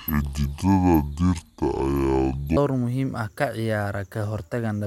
Xididdada dhirta ayaa door muhiim ah ka ciyaara ka hortagga